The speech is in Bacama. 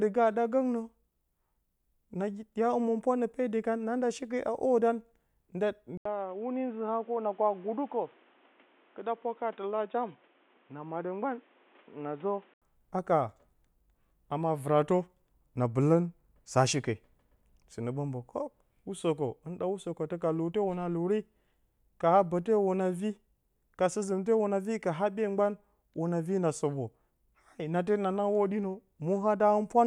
nagiya hamɨnpwa nə peedi kan, na nda shike a hwoɗan nda dɨ, wuni zɨ haa kwo, na kwaa guɗɨ kə, kɨɗa həmɨnpwa kana tɨl haa jam, naa maɗə gban na zə haka hama vɨratə na bɨlən sa shi ke, sɨ nə ɓə mbə, kək, usəkə, hɨn ɗaa usəkətə ka lute hwuna luri, ka hra bəte hwuna vii, ka st zɨmte hwuna vi ka haɓye gban wuna vi na soɓə, kai nate na naa hwodi nə mwoha da həminpwa